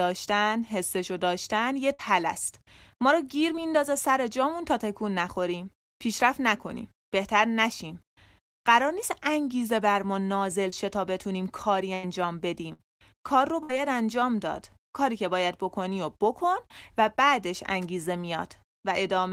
داشتن، حسشو داشتن یه تل است. ما رو گیر میندازه سر جامون تا تکون نخوریم. پیشرفت نکنیم. بهتر نشیم قرار نیست انگیزه بر ما نازل شه تا بتونیم کاری انجام بدیم کار رو باید انجام داد کاری که باید بکنی و بکن و بعدش انگیزه میاد و ادامه